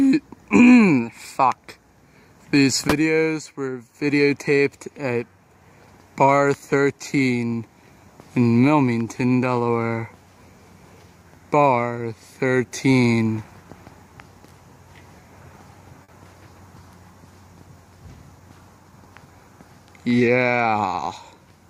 fuck. These videos were videotaped at Bar 13 in Wilmington, Delaware. Bar 13. Yeah.